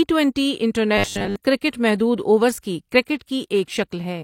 Twenty international cricket محدود overs کی cricket کی ایک شکل ہے۔